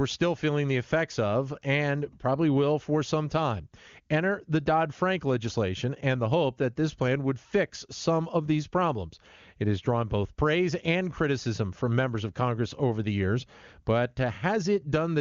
we're still feeling the effects of and probably will for some time. Enter the Dodd Frank legislation and the hope that this plan would fix some of these problems. It has drawn both praise and criticism from members of Congress over the years, but uh, has it done